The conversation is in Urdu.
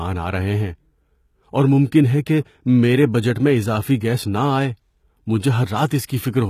آ رہے ہیں، اور ممکن ہے کہ میرے بجٹ میں اضافی گیس نہ آئے۔ مجھے ہر رات اس کی فکر